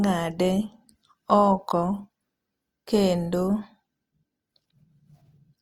ing'ade oko kendo